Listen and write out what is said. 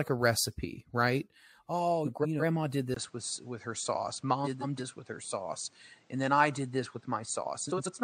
like a recipe right oh you know grandma did this with with her sauce mom did this with her sauce and then i did this with my sauce and so it's